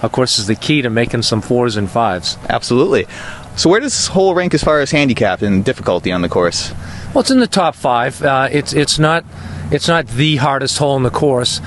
of course, is the key to making some fours and fives. Absolutely. So, where does this hole rank as far as handicap and difficulty on the course? Well, it's in the top five. Uh, it's it's not it's not the hardest hole in the course